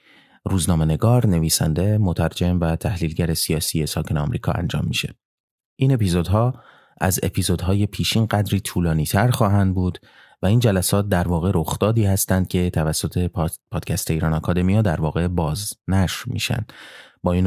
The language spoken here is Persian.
روزنامه نویسنده، مترجم و تحلیلگر سیاسی ساکن آمریکا انجام میشه این اپیزودها از اپیزودهای پیشین قدری طولانی تر خواهند بود و این جلسات در واقع رخدادی هستند که توسط پادکست ایران آکادمیا در واقع باز نشر میشن با این